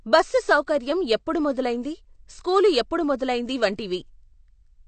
Bus సౌకర్యం ఎప్పుడు మొదలైంది స్కూలు ఎప్పుడు మొదలైంది వంటివి.